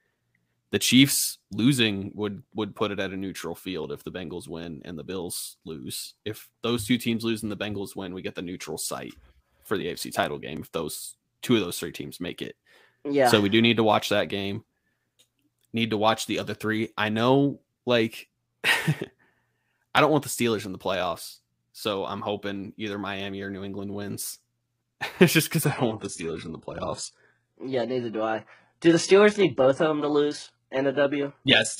the Chiefs losing would would put it at a neutral field if the Bengals win and the Bills lose. If those two teams lose and the Bengals win, we get the neutral site for the AFC title game if those two of those three teams make it. Yeah. So we do need to watch that game. Need to watch the other three. I know, like, I don't want the Steelers in the playoffs. So I'm hoping either Miami or New England wins. It's just because I don't want the Steelers in the playoffs. Yeah, neither do I. Do the Steelers need both of them to lose and a W? Yeah,